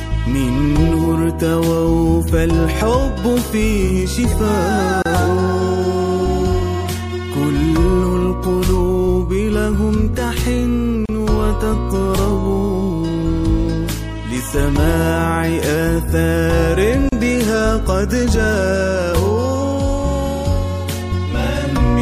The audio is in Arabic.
منه ارتووا فالحب فيه شفاء تلحن وتطرب لسماع آثار بها قد جاءوا من